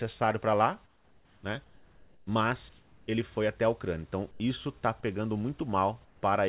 necessário para lá, né? Mas ele foi até a Ucrânia. Então isso tá pegando muito mal para